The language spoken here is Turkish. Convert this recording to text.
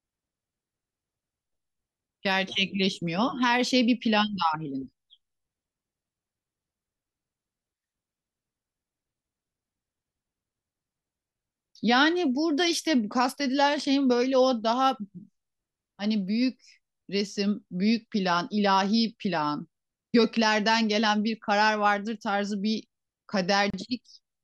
Gerçekleşmiyor. Her şey bir plan dahilinde. Yani burada işte bu kastedilen şeyin böyle o daha hani büyük resim, büyük plan, ilahi plan, göklerden gelen bir karar vardır tarzı bir kadercilik